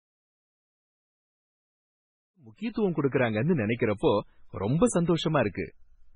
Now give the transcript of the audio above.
நறையப் பேரு இப்ப மெண்டல் ஹெல்த்துக்கு முக்கியத்துவம் கொடுக்காறாங்கன்னு நனைக்கறப்போ ரொம்ப சந்தோஷமா இருக்கு.